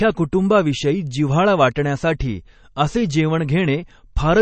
कुटुंबाविषयी जिव्हाळा वाटण्यासाठी असे जेवण घेणे फारच